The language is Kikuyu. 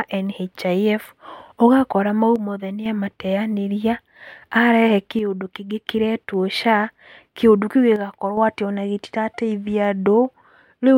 NHIF, ũgakora mau mothe nĩamateanĩria, arehe kĩũndũ kĩngĩ kĩretwo SHA, kĩũndũ kĩũ gĩgakorwo atĩ ona gĩtirateithia andũ, rĩu